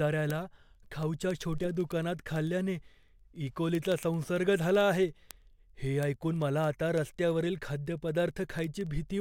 शेजाऱ्याला खाऊच्या छोट्या दुकानात खाल्ल्याने इकोलीचा संसर्ग झाला आहे हे ऐकून मला आता रस्त्यावरील खाद्यपदार्थ खायची भीती